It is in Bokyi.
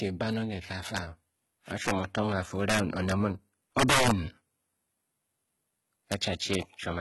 ki ban oned kafa a shwom o tong ga fua. o rang one mun nen o-been da chi achi ed. nchion